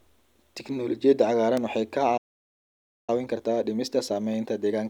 Tignoolajiyada cagaaran waxay kaa caawin kartaa dhimista saamaynta deegaanka.